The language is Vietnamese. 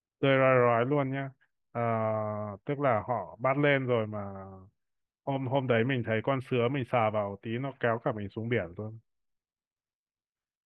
rơi rồi rồi luôn nhá Ờ, tức là họ bắt lên rồi mà hôm hôm đấy mình thấy con sứa mình sờ vào tí nó kéo cả mình xuống biển luôn